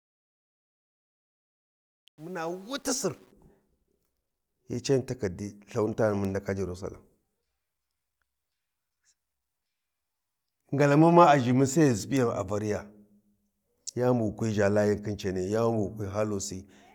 wuti Sir, hyi cayan takardi Lhuni tani mun ndaka Jarusalem ngalemu ma a ʒhimu sai gha ʒipiyan a variya yani bu ghi kwi ʒha Layin khin cani yani bu wu kwi hakusi